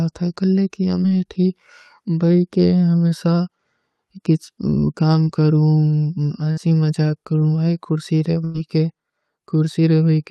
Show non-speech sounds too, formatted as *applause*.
ଥା କଲେ କି ଅମେଂ ଅଥୀ ଭାଈ କେ ହମେସା କୀଛ *hesitation* କାମ କରୂଁ, ଅସୀ ମଜା କରୂଁ, ଆଈ କୁର୍ଶୀ ରେ ଭାଈ କେ, କୁର୍ଶୀ ରେ ଭାଈ କେ